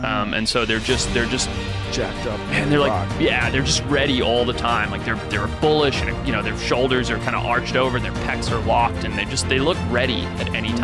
Um, and so they're just they're just jacked up. And they're like, yeah, they're just ready all the time. Like they're they're bullish, and you know their shoulders are kind of arched over, and their pecs are locked, and they just they look ready at any time